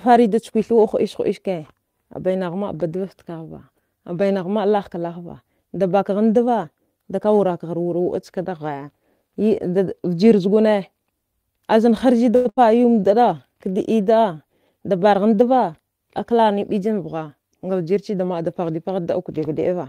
farida chkwith wuəa həiskwa abainagh maə badavavftkaghva abainagh maə lahka lahva dabakghan dva daka wurakghar wura wuəachka daghaya vjir zgune azan harzida ba. a yaum dəa kada iy daəa dabarghan dva a klarni bijamvgha ngavjirchida ma da paghdipgha daəa kudiə kudəiva